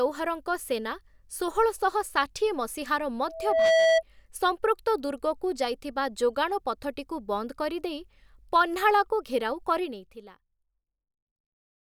ଜୌହର୍‌ଙ୍କ ସେନା ଷୋହଳଶହ ଷାଠିଏ ମସିହାର ମଧ୍ୟ ଭାଗରେ ସମ୍ପୃକ୍ତ ଦୁର୍ଗକୁ ଯାଇଥିବା ଯୋଗାଣ ପଥଟିକୁ ବନ୍ଦ କରିଦେଇ, ପହ୍ନାଳାକୁ ଘେରାଉ କରିନେଇଥିଲା ।